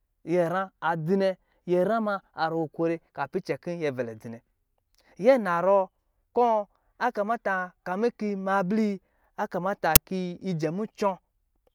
nyɛra adzi nɛ, nyɛra ma a zɔrɔ kokori ka pɛ icɛ kɔ̄ nyɛvɛlɛ dzi nɛ. Nyɛ narɔ kɔ̄, a kamata kamir ki yi ma bliyi, a kamata ki yi jɛ mucɔ,